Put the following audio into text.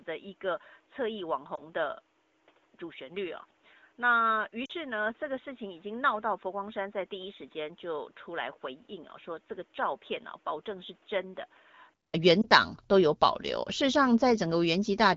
的一个侧翼网红的。主旋律哦。那于是呢，这个事情已经闹到佛光山，在第一时间就出来回应啊，说这个照片呢，保证是真的。那原档都有保留。事实上，在整个原籍大